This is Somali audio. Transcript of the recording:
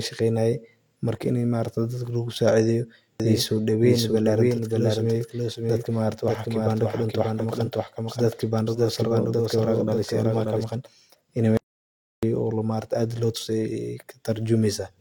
lagashaqeynaye marka inii maaragta dadka lugusacideyo iyo sodaween bilaran dadka llosameyo dadka maaragte waxa kibandaha kudume wax kamaqan mise dad kibanda gosan rawo dad waraq dhalasho ilmaha kamaqan inii oo maaragte aad lotusiyo ayey katurjumeysa.